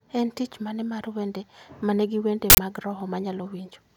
en tich mane mar wende manigi wende mag roho manyalo winjo